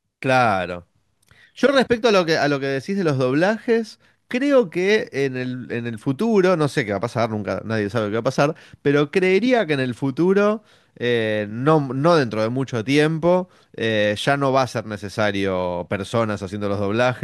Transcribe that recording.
claro. Yo respecto a lo que, a lo que decís de los doblajes, creo que en el, en el futuro, no sé qué va a pasar, nunca nadie sabe qué va a pasar, pero creería que en el futuro, eh, no, no dentro de mucho tiempo, eh, ya no va a ser necesario personas haciendo los doblajes